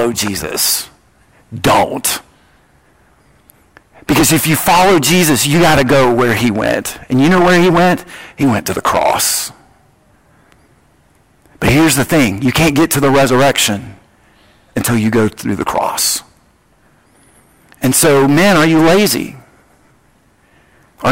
Jesus. Don't. Because if you follow Jesus, you got to go where he went. And you know where he went? He went to the cross. But here's the thing you can't get to the resurrection until you go through the cross. And so, men, are you lazy? Are